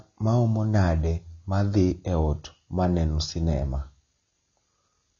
maomo nade ma dhi e ot ma neno sinema